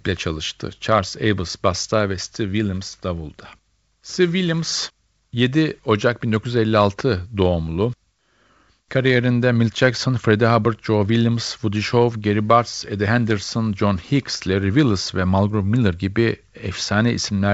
çalıştı. Charles Abels basta ve Steve Williams davulda. Steve Williams 7 Ocak 1956 doğumlu. Kariyerinde Milt Jackson, Freddie Hubbard, Joe Williams, Woody Shaw, Gary Bartz, Eddie Henderson, John Hicks, Larry Willis ve Malgrove Miller gibi efsane isimlerle